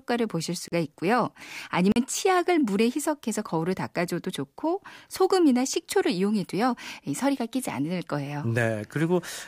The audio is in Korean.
효과를 보실 수가 있고요. 아니면 치약을 물에 희석해서 거울을 닦아줘도 좋고 소금이나 식초를 이용해도요. 이 서리가 끼지 않을 거예요. 네. 그리고